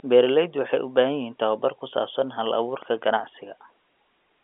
Beeraleydu waxay u baahan yihiin tababar ku saabsan hal-abuurka ganacsiga.